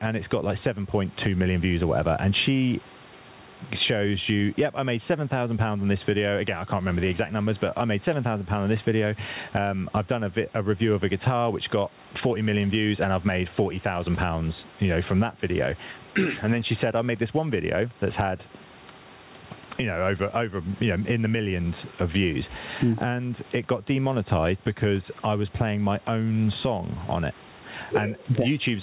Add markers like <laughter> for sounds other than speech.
and it's got like 7.2 million views or whatever. And she shows you, yep, I made seven thousand pound on this video. Again, I can't remember the exact numbers, but I made seven thousand pound on this video. Um, I've done a, vi- a, review of a guitar which got forty million views, and I've made forty thousand pounds, you know, from that video. <clears throat> and then she said, I made this one video that's had, you know, over over you know in the millions of views, mm. and it got demonetized because I was playing my own song on it and yeah. YouTube's